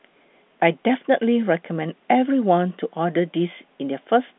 I definitely recommend everyone to order this in their first